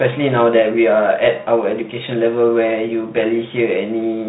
especially now that we are at our education level where you barely hear any